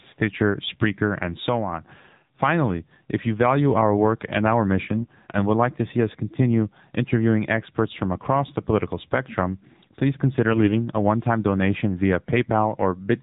Stitcher, Spreaker, and so on. Finally, if you value our work and our mission and would like to see us continue interviewing experts from across the political spectrum, please consider leaving a one time donation via PayPal or